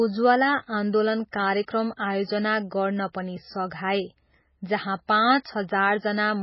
'उज्वला आन्दोलन' कार्यक्रम आयोजना गर्न पनि सघाए जहाँ पाँच हजारजना